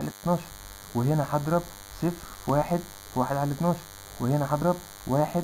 على 12 وهنا هضرب صفر في واحد في واحد على 12 وهنا هضرب واحد